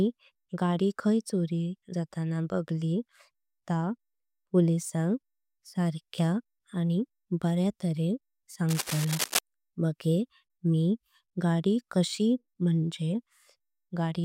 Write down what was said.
गाडी खाय चोरी जाता बगळी। ता पुलिस सांख सारख्या आणि बाऱ्या तरेन। सांगतलय मगेर मी गाडी कशी असली म्हंजेच।